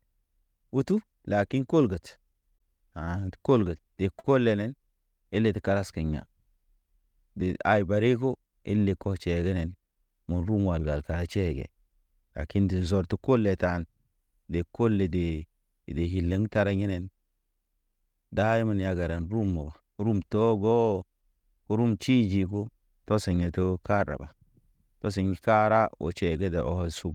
utu lakin, kolgat kolgat de kolenen elet kalas keɲa. De ay bariko ile ko tʃegenen. Mu rum wala ka tʃɛgɛ, Lakin dezorde kule tan, de kule de hilen kara ginen. Dayman ya gara rumo, rum togo, rum tiji go tɔ sḛɲeto kara ba. To sḛɲ kara o tʃege de ɔ sugu